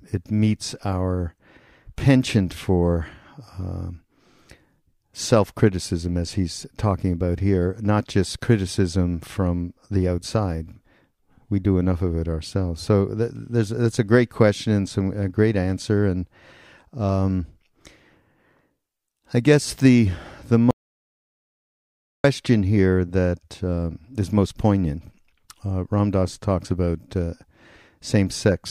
it, meets our penchant for. Um, Self criticism, as he's talking about here, not just criticism from the outside. We do enough of it ourselves. So th- there's, that's a great question and some, a great answer. And um, I guess the the question here that uh, is most poignant. Uh, Ramdas talks about uh, same-sex